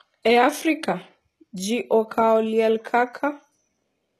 E Afrika, ji okawo liel kaka,